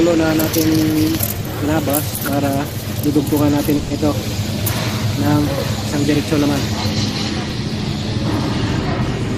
dulo na natin nabas para dudugtungan natin ito ng isang diretsyo naman